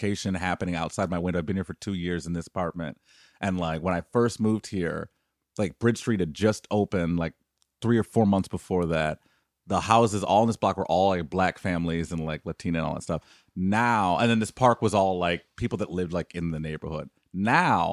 happening outside my window. I've been here for 2 years in this apartment. And like when I first moved here, like Bridge Street had just opened like three or four months before that. The houses all in this block were all like black families and like Latina and all that stuff. Now, and then this park was all like people that lived like in the neighborhood. Now,